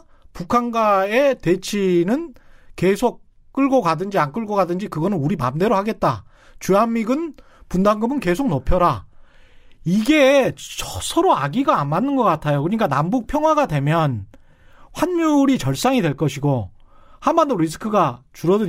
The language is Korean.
북한과의 대치는 계속 끌고 가든지 안 끌고 가든지 그거는 우리 맘대로 하겠다. 주한미군 분담금은 계속 높여라. 이게 서로 악의가 안 맞는 것 같아요. 그러니까 남북 평화가 되면 환율이 절상이 될 것이고 한반도 리스크가